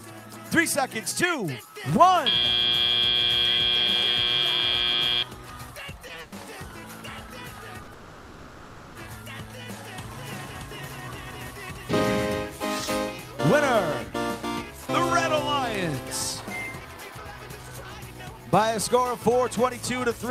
Three seconds. Two. One. Winner, the Red Alliance. By a score of 422 to